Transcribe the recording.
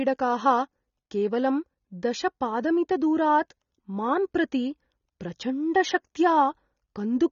क्रीडकाः केवलं दश पादमितदूरात् मां प्रति प्रचण्डशक्त्या कन्दुकं